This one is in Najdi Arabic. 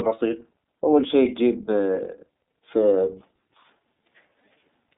بالأشجار، ولجوا فيها أمانهم واستراحوا.